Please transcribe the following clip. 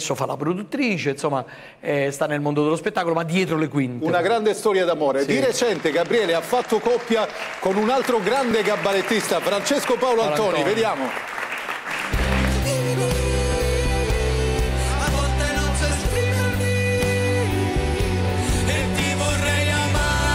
fa la produttrice, insomma, eh, sta nel mondo dello spettacolo, ma dietro le quinte. Una grande storia d'amore. Sì. Di recente Gabriele ha fatto coppia con un altro grande gabarettista, Francesco Paolo Antoni. Antoni. Vediamo.